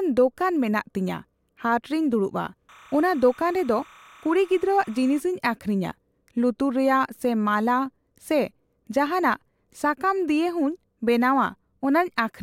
ᱫᱚᱠᱟᱱ ᱢᱮᱱᱟᱜ ᱛᱤᱧᱟ, ᱦᱟᱴ ᱨᱮᱧ ᱫᱩᱲᱩᱵᱼᱟ ᱾ ᱚᱱᱟ ᱫᱚᱠᱟᱱ ᱨᱮᱫᱚ ᱠᱩᱲᱤ ᱜᱤᱫᱽᱨᱟᱹᱣᱟᱜ ᱡᱤᱱᱤᱥᱤᱧ ᱟᱠᱷᱨᱤᱧᱟ, ᱞᱩᱛᱩᱨ ᱨᱮᱭᱟᱜ ᱥᱮ ᱢᱟᱞᱟ ᱥᱮ ᱡᱟᱦᱟᱸᱱᱟᱜ ᱥᱟᱠᱟᱢ ᱫᱤᱭᱮ ᱦᱚᱸᱧ ᱵᱮᱱᱟᱣᱟ ᱚᱱᱟᱧ